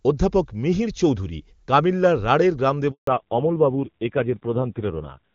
অধ্যাপক মিহির চৌধুরী, কামিল্যার রাঢ়ের গ্রামদেবতা অমলবাবুর এ কাজের প্রধান প্রেরণা